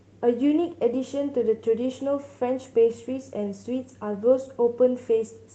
a unique addition to the traditional French pastries and sweets are those open faced